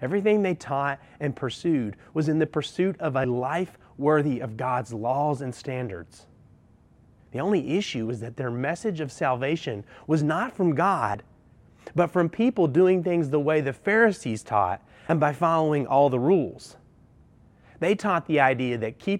Everything they taught and pursued was in the pursuit of a life worthy of God's laws and standards. The only issue was that their message of salvation was not from God, but from people doing things the way the Pharisees taught and by following all the rules. They taught the idea that keeping